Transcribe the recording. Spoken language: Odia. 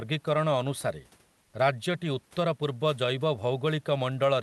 ବର୍ଗୀକରଣ ଅନୁସାରେ, ରାଜ୍ୟଟି ଉତ୍ତରପୂର୍ବ ଜୈବଭୌଗୋଳିକ ମଣ୍ଡଳରେ